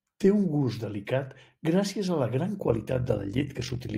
Té un gust delicat gràcies a la gran qualitat de la llet que s'utilitza.